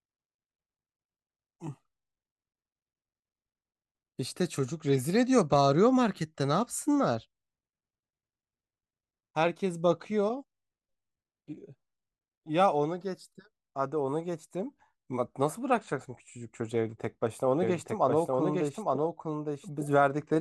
İşte çocuk rezil ediyor, bağırıyor markette ne yapsınlar? Herkes bakıyor. Ya onu geçtim. Hadi onu geçtim. Ma- Nasıl bırakacaksın küçücük çocuğu evde tek başına? Onu geçtim. Anaokulunda işte biz verdikleri